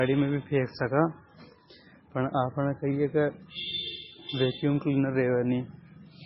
गाड़ी में भी फेंक सका। पण कई हे के वैक्यूम क्लीनर रेवे नि